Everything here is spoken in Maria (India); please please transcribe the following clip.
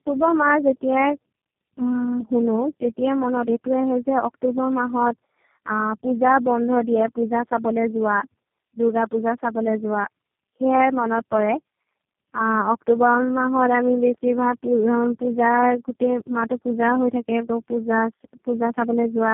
ओक्तुबो मा जेति अए हुनु, तेति अए मन देतु अए हेजे, ओक्तुबो मा होत् पुज बन्ध दिये, पुज सबले जुअ, द्रुग पुज सबले जुअ। हे अए मन अत्परे, ओक्तुबो मा होत् अमि बेसि भ पुज, कुते मा तो पुज होइ थेके, पुज सबले जुअ,